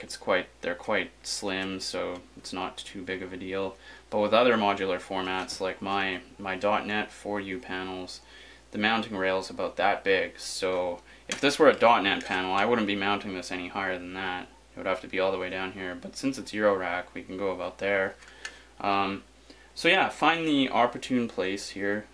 it's quite they're quite slim, so it's not too big of a deal. But with other modular formats like my my .NET 4U panels, the mounting rail is about that big. So if this were a .NET panel, I wouldn't be mounting this any higher than that. It would have to be all the way down here. But since it's Eurorack, we can go about there. Um, so yeah, find the opportune place here